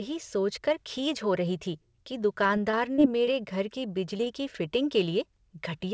सोचकर खीज हो रही थी कि दुकानदार ने मेरे घर की बिजली की फिटिंग के लिए घटिया